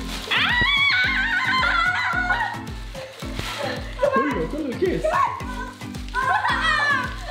كله كله الكيس